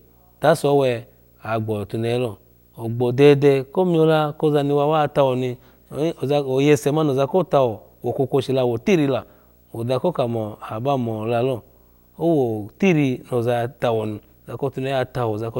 duse owe oya gbotu nehe lo ogbo dede komiyol koza ni wa wa tawo ni oyese mani oza ko tawo wo kwokwoshi la wotiri la woza ko kamo aha ba mola owotiri ni oza ya tawon oza kotenehe ya tawo oza ko